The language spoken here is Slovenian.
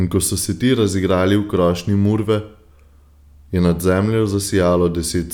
In ko so se ti razigrali v krošnji murve, je nad Zemljo zasijalo deset